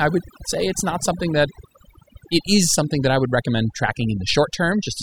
I would say it's not something that it is something that I would recommend tracking in the short term just to